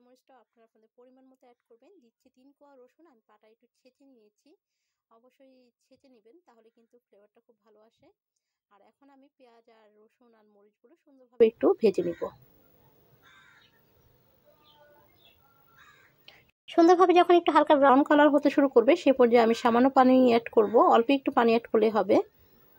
কাঁচামরিচটাও আপনারা আপনাদের পরিমাণ মতো অ্যাড করবেন দিচ্ছি তিন কোয়া রসুন আমি পাটা একটু ছেঁচে নিয়েছি অবশ্যই ছেঁচে নেবেন তাহলে কিন্তু ফ্লেভারটা খুব ভালো আসে আর এখন আমি পেঁয়াজ আর রসুন আর মরিচগুলো সুন্দরভাবে একটু ভেজে নেব সুন্দরভাবে যখন একটু হালকা ব্রাউন কালার হতে শুরু করবে সে পর্যায়ে আমি সামান্য পানি অ্যাড করব অল্প একটু পানি অ্যাড করলে হবে